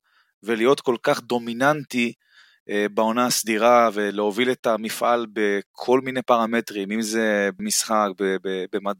ולהיות כל כך דומיננטי אה, בעונה הסדירה ולהוביל את המפעל בכל מיני פרמטרים, אם זה למשחק,